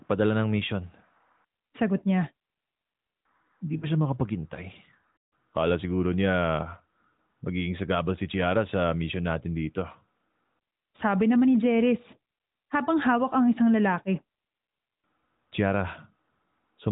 Nagpadala ng mission. Sagot niya. Hindi ba siya makapaghintay? Kala siguro niya magiging sagabal si Chiara sa mission natin dito. Sabi naman ni Jeris, habang hawak ang isang lalaki. Chiara,